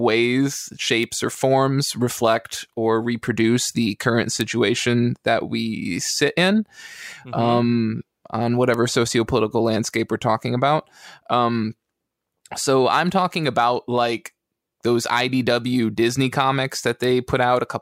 ways, shapes, or forms reflect or reproduce the current situation that we sit in mm-hmm. um, on whatever socio-political landscape we're talking about. Um, so I'm talking about like those IDW Disney comics that they put out a couple